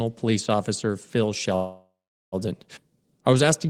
Police Officer Phil Sheldon. I was asked to